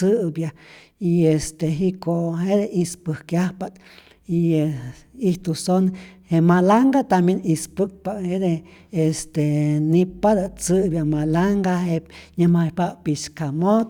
tzä'pya, y este jiko' jete ispäjkyajpa't y je ijtu sone, je malanga tambien ispäkpa't, jete este nip'patä tzäpya malanga, je nyäjmayajpapä pisykamote,